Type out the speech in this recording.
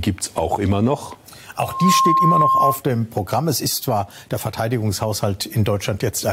gibt es auch immer noch. Auch die steht immer noch auf dem Programm. Es ist zwar der Verteidigungshaushalt in Deutschland jetzt